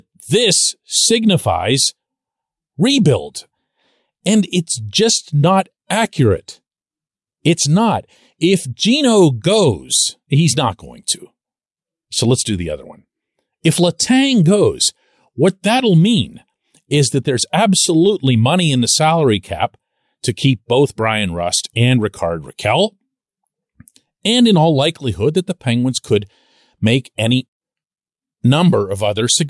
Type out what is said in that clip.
this signifies rebuild. And it's just not accurate. It's not. If Gino goes, he's not going to. So let's do the other one. If Letang goes, what that'll mean is that there's absolutely money in the salary cap to keep both Bryan Rust and Rickard Rakell. And in all likelihood, that the Penguins could make any number of other